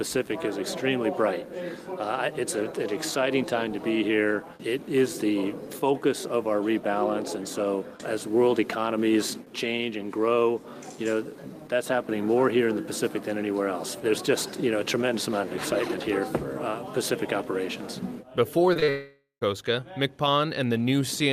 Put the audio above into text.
Pacific is extremely bright. Uh, it's a, an exciting time to be here. It is the focus of our rebalance, and so as world economies change and grow, you know, that's happening more here in the Pacific than anywhere else. There's just, you know, a tremendous amount of excitement here for uh, Pacific operations. Before they Yokosuka, MCPON and the new